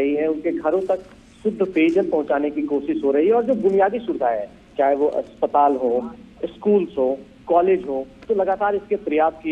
रही है उनके घरों तक शुद्ध पेयजल पहुंचाने की कोशिश हो रही है और जो बुनियादी सुविधाएं हैं चाहे वो अस्पताल हो स्कूल्स हो कॉलेज हो तो लगातार इसके प्रयास किए